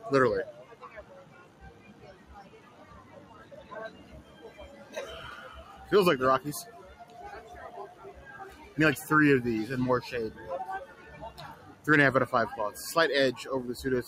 Literally. Feels like the Rockies need like three of these and more shade. Three and a half out of five cloths. Slight edge over the pseudo